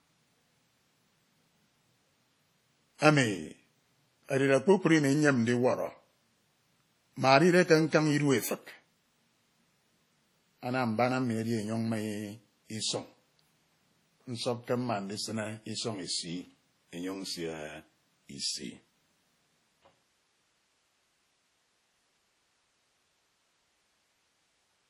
emi edide kpukpru ini nnyem ndiwọrọ ma edide ke nkañ idu efik ana mbana mmi edi enyoñ ma isọñ nsọpke mma ndisine isọñ isi enyoñ nsie isi nnyuñ nkemeke nsaña ntro ñwọrọ